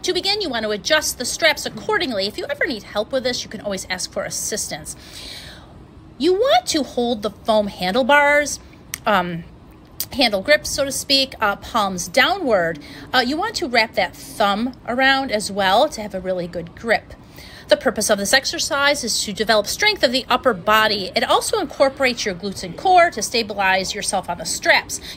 To begin, you want to adjust the straps accordingly. If you ever need help with this, you can always ask for assistance. You want to hold the foam handlebars um, handle grip, so to speak, uh, palms downward, uh, you want to wrap that thumb around as well to have a really good grip. The purpose of this exercise is to develop strength of the upper body. It also incorporates your glutes and core to stabilize yourself on the straps.